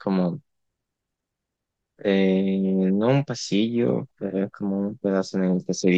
como Eh, no un pasillo, pero es como un pedazo en el que se